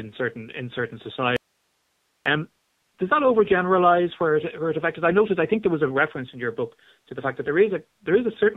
certain in certain societies. Um, does that overgeneralize where it, where it affected? I noted, I think there was a reference in your book to the fact that there is a there is a certain